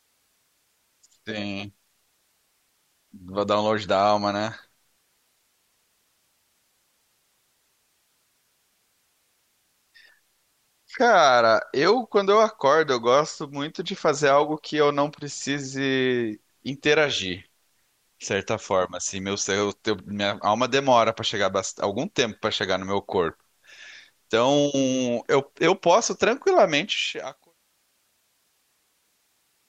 Sim. Vou dar um download da alma, né? Cara, eu quando eu acordo, eu gosto muito de fazer algo que eu não precise interagir, de certa forma, assim, meu, eu, eu- minha alma demora para chegar bast- algum tempo para chegar no meu corpo. Então, eu, eu posso tranquilamente acordar e dois minutos